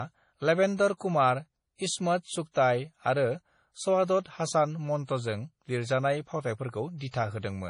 लवेंदर कुमार, इस्मत चुगताई आरो सआदत हासान मंट'जों लिरजानाय फावथायफोरखौ दिथा होदोंमोन।"